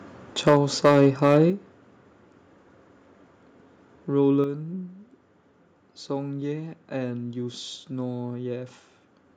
Chow Sau Hai Roland Tsung Yeh and Yusnor Ef